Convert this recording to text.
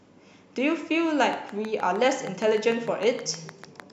do you feel like we are less intelligent for it